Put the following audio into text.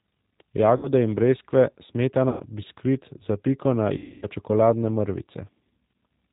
Jagode in breskve, smetana, biskvit, za piko na čokoladne mrvice.